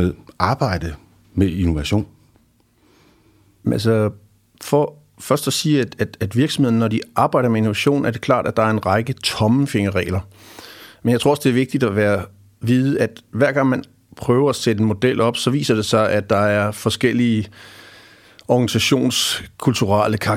arbejde med innovation? Altså, for først at sige, at, at, at virksomheden, når de arbejder med innovation, er det klart, at der er en række tomme fingerregler. Men jeg tror også, det er vigtigt at være vide, at hver gang man prøver at sætte en model op, så viser det sig, at der er forskellige organisationskulturelle